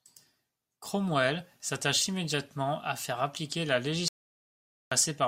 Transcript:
Cromwell s'attache immédiatement à faire appliquer la législation passée par